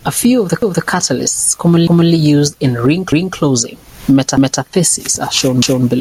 A few of the catalyts commonly used in ring-closing metathesis are shown